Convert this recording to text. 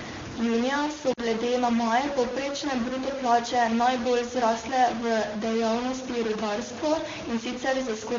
Junija so glede na maj povprečne bruto plače najbolj zrasle v dejavnosti rudarstvo, in sicer za